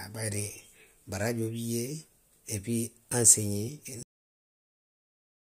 Bayiri baraajoo bi jee, epuwi anseeňee, niŋ